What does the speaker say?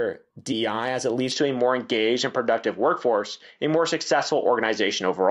DEI as it leads to a more engaged and productive workforce, a more successful organization